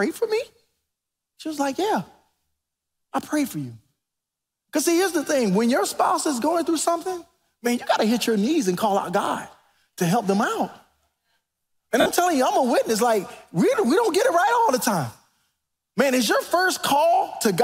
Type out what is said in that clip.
for me? She was like, Yeah, I prayed for you. Because see, here's the thing when your spouse is going through something, man, you got to hit your knees and call out God to help them out. And I'm telling you, I'm a witness. Like, we, we don't get it right all the time. Man, is your first call to